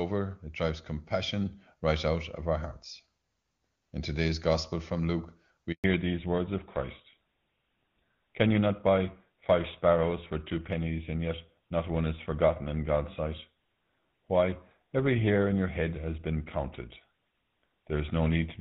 over, it drives compassion right out of our hearts. In today's Gospel from Luke, we hear these words of Christ Can you not buy five sparrows for two pennies, and yet not one is forgotten in God's sight? Why, every hair in your head has been counted. There is no need to